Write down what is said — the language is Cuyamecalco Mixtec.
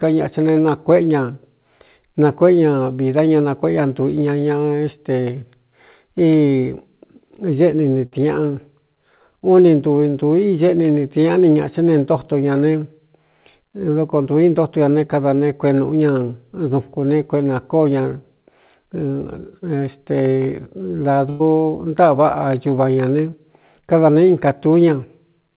ka i ñaꞌa ta ne na kuéꞌe ña nakuéꞌe ña vidá ña nakuéꞌe ña ntu i ña ña éste í éꞌni ni tɨñaꞌan un ni ntu intuu í éꞌni ni tɨñaꞌa ni ñaꞌa tá ne ntóto ña ne doko ntūu i ntótu ña ne kada ne kuee nūꞌu ña dukun ne kueꞌe na kóo ñaeste dādu ntáꞌa váꞌa ñuva ñā ne káda ne in kātūú ña